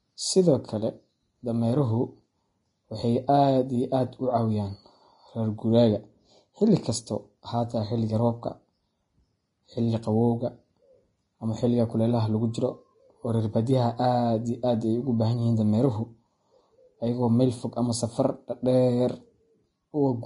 Sidokale dameruhu waxey rer guragu si aad iyo aad ah u cawiyaan rer guragu xili kasta ,ahata xiliga robka, xiliga qawowga, xiliga kulelaha lagu jiro oo rer badiyaha aad iyo aad ay ugu bahan yihin dameruhu ayago mel fog ama safar dader ugu